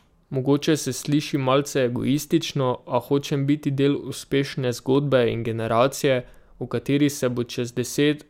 Mogoče se sliši malce egoistično, a hočem biti del uspešne zgodbe in generacije, o kateri se bo čez deset,